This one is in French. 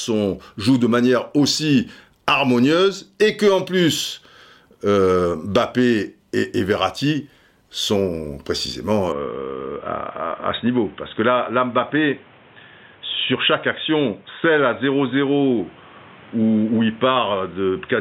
sont, jouent de manière aussi harmonieuse et que en plus euh, Bappé et, Verratti sont précisément euh, à, ce niveau. Parce que là, Mbappé, sur chaque action, celle à 0-0 où, il part de, quasiment